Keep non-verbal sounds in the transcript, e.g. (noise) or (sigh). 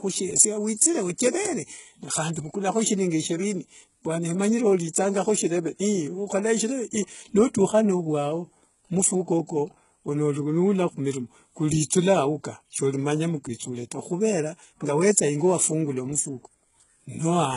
ukhushieshia withire ocherere, nihandi ovukulakho ishillingi ishirino bwana emanyirekho olithangakho eshirevhe we (hesitation) khola eshirevhe ee. Notukha novwao mufuko ko (hesitation) nuwula khumirimo kulithula wauka sonimanya mbu kwithule taa. Okhumera ngawetha ingo wafungula mfuko nowana